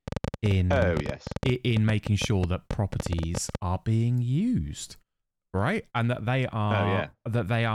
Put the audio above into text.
in oh yes in, making sure that properties are being used right and that they oh, are oh, yeah. that they